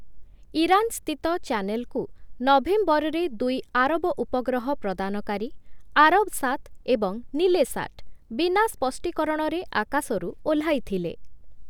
Iran ସ୍ଥିତ ଚ୍ୟାନେଲକୁ ନଭେମ୍ବରରେ ଦୁଇ ଆରବ ଉପଗ୍ରହ ପ୍ରଦାନକାରୀ, 'ଆରବସାଟ୍' ଏବଂ 'ନିଲେସାଟ୍' ବିନା ସ୍ପଷ୍ଟୀକରଣରେ ଆକାଶରୁ ଓହ୍ଲାଇ ଥିଲେ ।